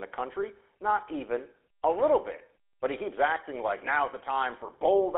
the country, not even a little bit. But he keeps acting like now's the time for bold